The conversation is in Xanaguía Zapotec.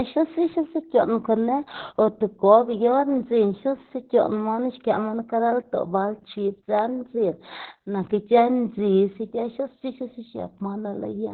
xnuse xnuse c̲h̲oꞌn konej o tigolba yor mdzin xnuse c̲h̲oꞌn manu xkëꞌ manu kareldoꞌ bala chib dze mdzin nak ic̲h̲ë ndzis ic̲h̲ë xnuse xnuse xiëp manu lo